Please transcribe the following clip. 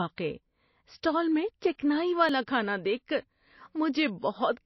واقع اسٹال میں چکنائی والا کھانا دیکھ کر مجھے بہت